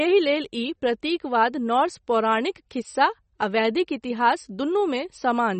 एहि लेल ई प्रतीकवाद नॉर्स पौराणिक खिस्सा आ वैदिक इतिहास दुनू मे समान